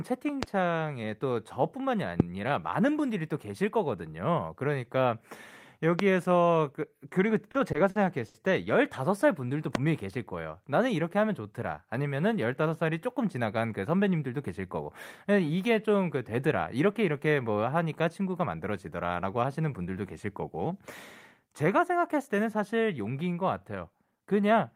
채팅창에 또 저뿐만이 아니라 많은 분들이 또 계실 거거든요. 그러니까, 여기에서 그, 그리고 또 제가 생각했을 때 15살 분들도 분명히 계실 거예요. 나는 이렇게 하면 좋더라. 아니면은 15살이 조금 지나간 그 선배님들도 계실 거고. 예, 이게 좀 그 되더라. 이렇게 이렇게 뭐 하니까 친구가 만들어지더라라고 하시는 분들도 계실 거고. 제가 생각했을 때는 사실 용기인 것 같아요. 그냥